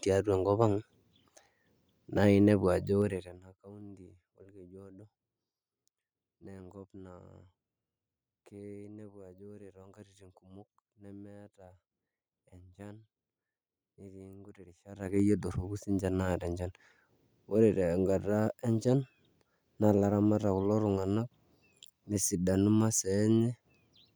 siai naa eng'as aaku lasima pee inyiang'uni oltung'ani oyiolo aisuma metaa iidim aisuma swali nitoki sii aaku iisum ake nielewa naa sii ena swali peyie itum atushuko arashu aijibu